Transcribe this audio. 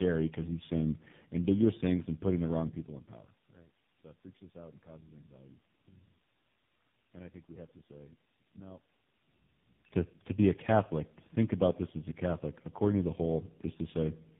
scary because he's saying ambiguous things and putting the wrong people in power. Right. So that freaks us out and causes anxiety. Mm. And I think we have to say, no, to, to be a Catholic, to think about this as a Catholic, according to the whole, is to say,